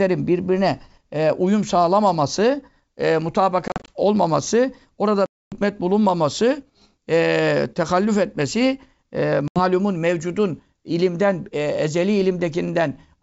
kaderin birbirine e, uyum sağlamaması, e, mutabakat olmaması, orada hikmet bulunmaması, e, tehallüf etmesi, e, malumun, mevcudun ilimden, e, ezeli ilimdekinden